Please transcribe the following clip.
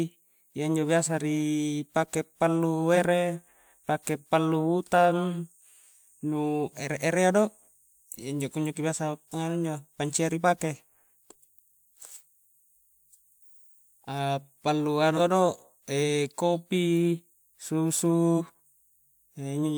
iyanjo biasa ri pake pallu ere, pake pallu utang, nu ere-erea do, iyanjo kunjoki biasa nganu injo pancia ri pake a'pallu anu todo, kopi, susu, injo